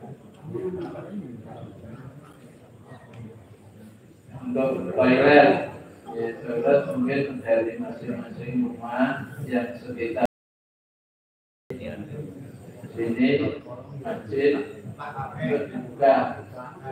toilet ya, toilet mungkin dari masing-masing rumah yang sekitar sini masjid terbuka